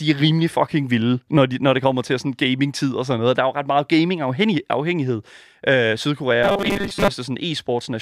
de er rimelig fucking vilde, når, de, når det kommer til sådan gaming-tid og sådan noget. Der er jo ret meget gaming-afhængighed. Øh, Sydkorea er jo en af de mm. største mm. sådan, e-sports-nationer